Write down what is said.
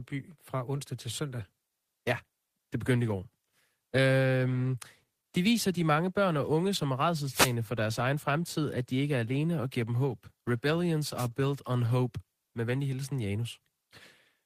By fra onsdag til søndag. Ja, det begyndte i går. Øhm, de viser de mange børn og unge, som er redselslagende for deres egen fremtid, at de ikke er alene og giver dem håb. Rebellions are built on hope. Med venlig hilsen, Janus.